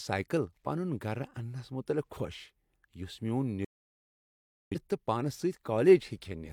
cycle پنُن گرٕ اننس متعلق خوش یُس میون نیچو ؤٹِتھ تہٕ پانس سۭتۍ کالج ہیکہٕ ہا